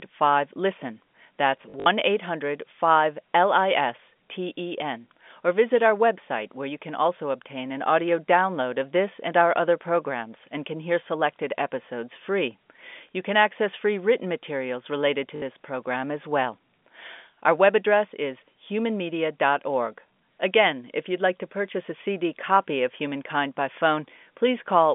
5 LISTEN. That's 1 800 5 L I S T E N. Or visit our website where you can also obtain an audio download of this and our other programs and can hear selected episodes free. You can access free written materials related to this program as well. Our web address is humanmedia.org. Again, if you'd like to purchase a CD copy of Humankind by phone, please call